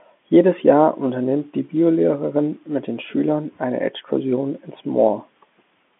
Jedes Jahr unternimmt die Biolehrerin mit den Schülern eine Exkursion ins Moor.